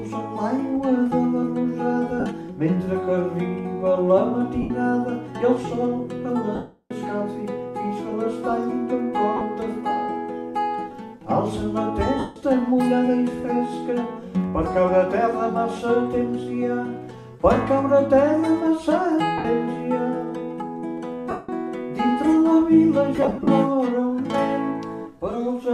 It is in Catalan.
posa l'aigua de la rosada mentre que arriba la matinada i el sol que les escalfi fins que les tallin d'un cop de Alça la testa mullada i fresca, per caure a terra massa temps hi ha, per caure a terra massa temps hi ha. Dintre la vila ja plora un nen, per els